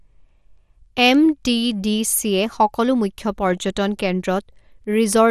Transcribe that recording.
M T D চিয়ে সকলো মুখ্য পৰ্যটন কেন্দ্ৰত ৰিজৰ্টৰ